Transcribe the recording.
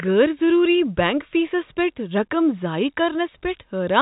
غٲرضروری bank فیسس پیٹھ رقم زایہِ كرنس پٮ۪ٹھ حٲران۔